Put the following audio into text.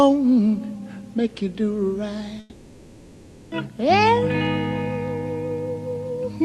wrong, make you do right. Yeah.